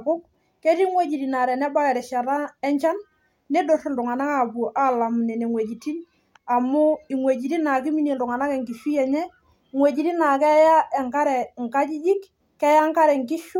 naa ketii wuejitin naa tenebau erishata enchan nidur iltung'ana apuo alaam neine wuejitin amu ewuejitin naa kiminie iltung'ana enkishui enye wuejitin naa keyaa enkare nkajijik keeya enkare enkishu